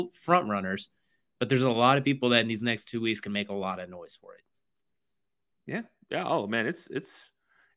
front runners but there's a lot of people that in these next two weeks can make a lot of noise for it yeah yeah oh man it's it's